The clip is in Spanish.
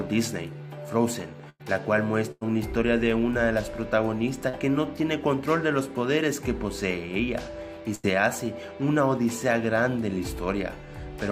Disney, Frozen, la cual muestra una historia de una de las protagonistas que no tiene control de los poderes que posee ella y se hace una odisea grande en la historia. Pero